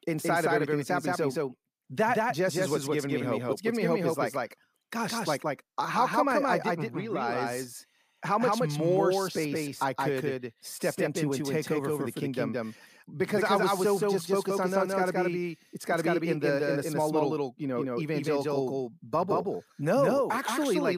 inside of everything that's happening. So that just is what's given me hope. What's given me hope is like, gosh, like uh, how come I, I didn't realize how much more space I could step into and take over for the kingdom because I was so just focused on no, it's got to be it's got to be in the in the small little you know evangelical bubble. No, actually,